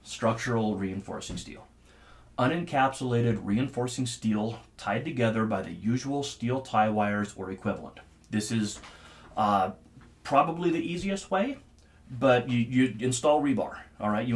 structural reinforcing steel unencapsulated reinforcing steel tied together by the usual steel tie wires or equivalent. This is uh, probably the easiest way, but you, you install rebar, all right? You